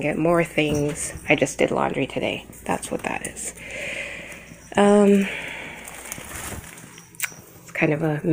get more things. I just did laundry today. That's what that is. Um, it's kind of a